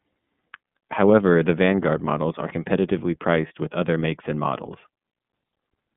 However, the Vanguard models are competitively priced with other makes and models.